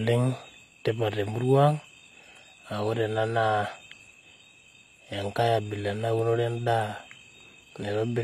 oleng tipat temurua ang aa ore ena naa enkae abila ena eunore endaa naitobiri